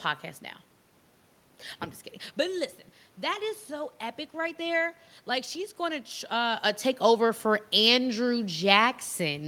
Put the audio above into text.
podcast now. I'm just kidding. But listen, that is so epic right there. Like she's going to uh, uh, take over for Andrew Jackson